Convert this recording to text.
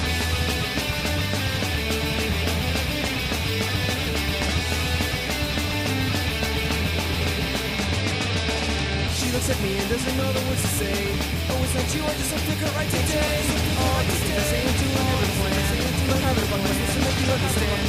She looks at me and doesn't know the words to say you are just a figure right today All these things I say into do and never plan But how the fuck was I to make you understand